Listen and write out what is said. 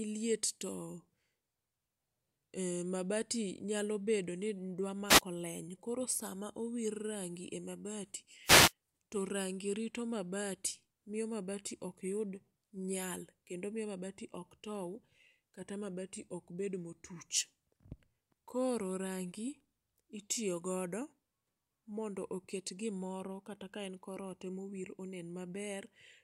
liet too ee mabati nyalo bedoni dwa mako leny. Koro sama owir rangi e mabati torangi rito mabati miyo mabati ok yud nyal kendo miyo mabati ok tow kata mabati ok bed motuch. Koro rangi itiyo godo mondo oket gimoro kata kaen korot emowir onen maber